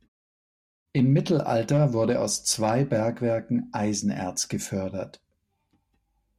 Im Mittelalter wurde aus zwei Bergwerken Eisenerz gefördert.